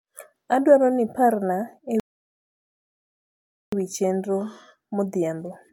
adwaro niiparna ewi chenro modhiambo